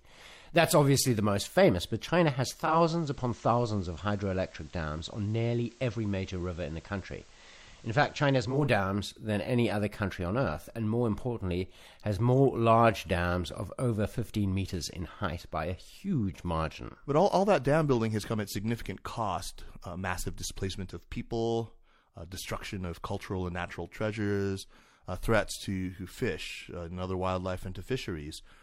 That's obviously the most famous, but China has thousands upon thousands of hydroelectric dams on nearly every major river in the country. In fact, China has more dams than any other country on Earth, and more importantly, has more large dams of over 15 meters in height by a huge margin. But all, all that dam building has come at significant cost uh, massive displacement of people, uh, destruction of cultural and natural treasures, uh, threats to, to fish uh, and other wildlife and to fisheries,